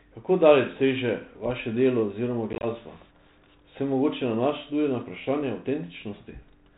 Kako daleč seže vaše delo oziroma glasba, se mogoče nanaša tudi na vprašanje avtentičnosti.